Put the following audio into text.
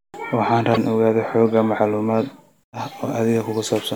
Waxaan inaan ogaado xoogaa macluumaad ah oo adiga kugu saabsan